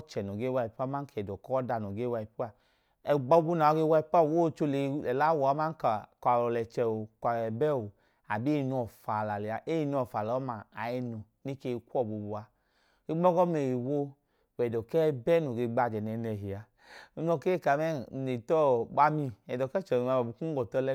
ọchẹ noo gee wa ipu aman ka ẹdọ ku ọda noo gee wa ipu a. Gbọbu na gee wa ipu a, ekoo chẹ oolẹ ẹla wu ọọ ọdanka a wẹ ọlẹchẹ aman ka a wẹ ẹbẹ o, abọ ei nu uwọ faala lẹ a. Ayinu nẹ e ke i kwu uwọ boobu a. Ewo wẹ ẹdọ ku ẹbẹ noo ge gbajẹ nẹẹnẹhi a. Ng lẹ ọka eyi ka mẹẹn, ng le ta ukpami. Ẹdọ ku ọchẹ num wẹ a, gbọbu kum gwo tu ọlẹ